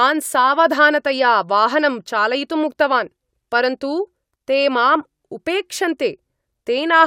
तान् सावधानतया वाहनं चालयितुम् उक्तवान्, परन्तु ते माम् उपेक्षन्ते, तेनाहम्